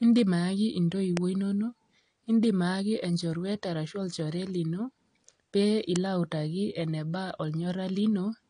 Indim ayaki intoiwuo inonok, indim ayaki enchoruet arashu olchoruet lino pee ilo autaki eneba ornyora lino